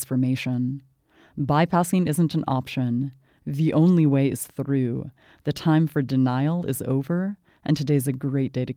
transformation. Bypassing isn't an option. The only way is through. The time for denial is over, and today's a great day to